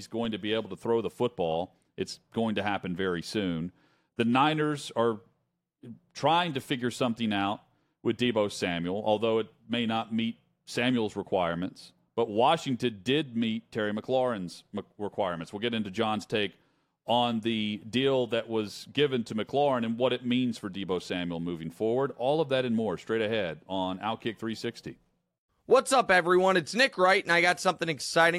going to be able to throw the football. It's going to happen very soon. The Niners are trying to figure something out with Deebo Samuel, although it may not meet Samuel's requirements. But Washington did meet Terry McLaurin's requirements. We'll get into John's take on the deal that was given to McLaurin and what it means for Deebo Samuel moving forward. All of that and more straight ahead on Outkick 360. What's up, everyone? It's Nick Wright, and I got something exciting